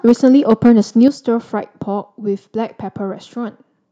recently opened as new Stir Fried Pork with Black Pepper restaurant